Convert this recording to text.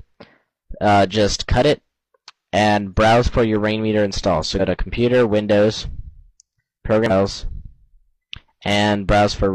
uh, just cut it and browse for your Rainmeter install. So to Computer, Windows, Program Files, and browse for